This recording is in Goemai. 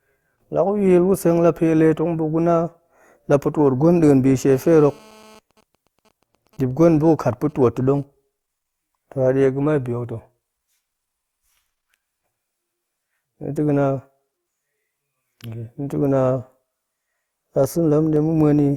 laguyil, gu seng lape lee, tong gu buk guna lapa̱ twot gwen ɗiin bi she feer hok, dip gwen buk gu kat pa̱ twot ta̱ nong, toh a ɗie ga̱mai bi hok to. nita̱ ga̱na nita̱ ga̱na ɗasena̱ lamunɗe tong mu ma̱en i